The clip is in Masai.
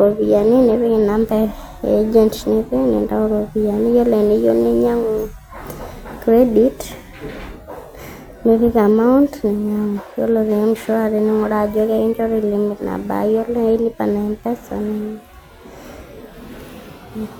ropiyaiani, nipik inamba e agent nipik, nintau ropiyaiani. Yiolo eniyieu ninyang'u credit ,nipik amount, ninyang'u. Yiolo te M-shwari ning'uraa ajo ekinchori limit nabaa. Yiolo lipa na mpesa,